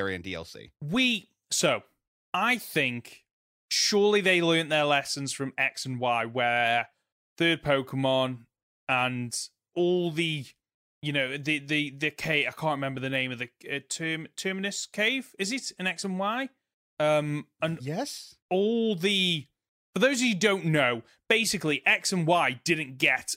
in DLC. We so I think surely they learnt their lessons from X and Y, where third Pokemon and all the you know the the the cave. I can't remember the name of the uh, term terminus cave. Is it an X and Y? Um, and yes, all the for those of you who don't know, basically X and Y didn't get